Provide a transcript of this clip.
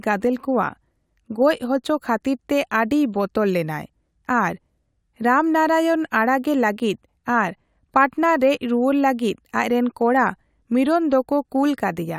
ᱜᱟᱫᱮᱞ ᱠᱚᱣᱟᱜ ᱜᱚᱡ ᱦᱚᱪᱚ ᱠᱷᱟᱹᱛᱤᱨᱛᱮ ᱟᱹᱰᱤᱭ ᱵᱚᱛᱚᱨ ᱞᱮᱱᱟᱭ ᱟᱨ ᱨᱟᱢᱱᱟᱨᱟᱭᱚᱱ ᱟᱲᱟᱜᱮ ᱞᱟᱹᱜᱤᱫ ᱟᱨ ᱯᱟᱴᱱᱟ ᱨᱮᱡᱨᱩᱣᱟᱹᱲ ᱞᱟᱹᱜᱤᱫ ᱟᱡᱨᱮᱱ ᱠᱚᱲᱟ ᱢᱤᱨᱚᱱ ᱫᱚ ᱠᱚ ᱠᱩᱞ ᱠᱟᱫᱮᱭᱟ᱾